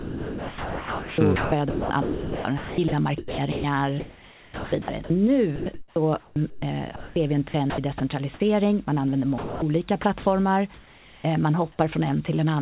användare att stanna kvar. Så då mm. började man använda sig av den här gilla markeringar och så vidare. Nu så mm, eh, ser vi en trend i decentralisering, man använder många olika plattformar, eh, man hoppar från en till en